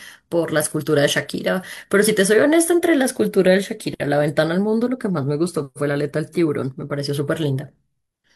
por la escultura de Shakira, pero si te soy honesta, entre la escultura de Shakira y la ventana al mundo, lo que más me gustó fue la aleta del tiburón, me pareció súper linda.